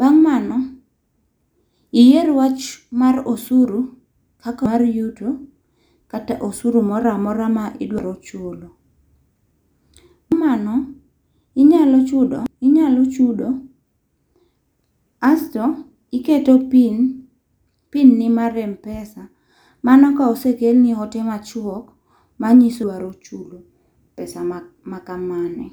bang' mano iyier wach mar osuru kaka mar yuto kata osuru moro amora ma idwaro chulo. mano nyalo chudo inyalo chudo asto iketo pin, pin ni mar mpesa mano ka osekel ni ote ma chwokk ma ng'iso idwaro chudo pesa ma ka pesa ma kamano.